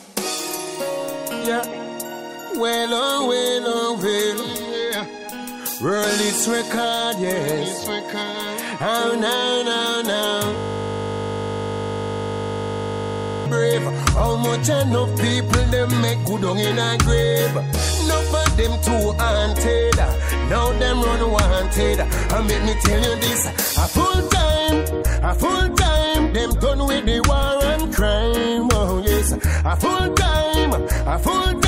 yeah. Well, oh, well, oh, well. Roll is record, yes. Oh, now, now, now? brave. How much enough people them make good on in a grave. Enough of them too haunted. Now them run wanted. And make me tell you this. A full time, a full time. Them done with the war and crime. Oh yes, a full time time, a full